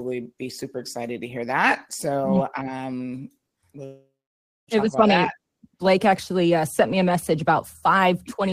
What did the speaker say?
be super excited to hear that. Mm. So um, we'll it was funny. That. Blake actually uh, sent me a message about five twenty